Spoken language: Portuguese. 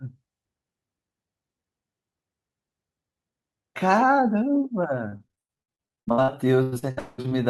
Caramba! Matheus, você acabou de me